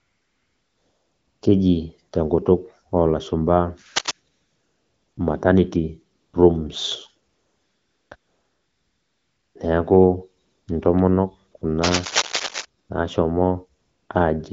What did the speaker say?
Keji tenkutuk olashumpa maternity rooms. Neeku intomonok kuna nashomo ajing'